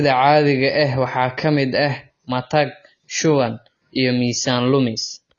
sida caadiga ah waxaa ka mid ah matag, shuban, iyo miisaan lumis.